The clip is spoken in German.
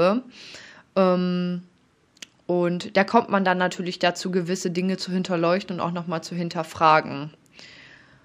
Ähm, und da kommt man dann natürlich dazu, gewisse Dinge zu hinterleuchten und auch nochmal zu hinterfragen.